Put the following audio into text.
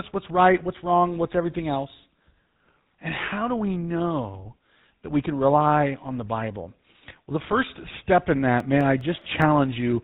us what's right, what's wrong, what's everything else. And how do we know that we can rely on the Bible? Well, the first step in that, may I just challenge you